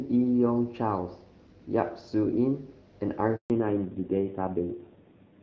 Yi Yong Charles Yap Su Yin and Arifin are in the database